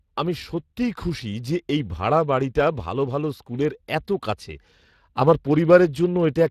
আমি সত্যিই খুশি যে এই ভাড়া বাড়িটা ভালো ভালো স্কুলের এত কাছে! আমার পরিবারের জন্য এটা